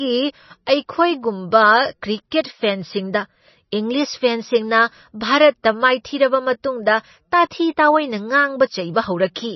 ꯑꯩꯈꯣꯏꯒꯨꯝꯕ cricket ꯐꯦꯟꯁꯤꯡꯗ English ꯐꯦꯟꯁꯤꯡꯅ ꯚꯥꯔꯠꯇ ꯃꯥꯏꯊꯤꯔꯕ ꯃꯇꯨꯡꯗ ꯇꯊꯤ ꯇꯑꯣꯏꯅ ꯉꯥꯡꯕ ꯆꯩꯕ ꯍꯧꯔꯛꯈꯤ꯫